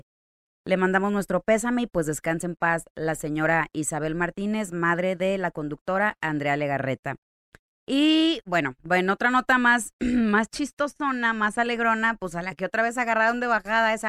le mandamos nuestro pésame y pues descanse en paz la señora Isabel Martínez, madre de la conductora Andrea Legarreta. Y bueno, bueno otra nota más, más chistosona, más alegrona, pues a la que otra vez agarraron de bajada es a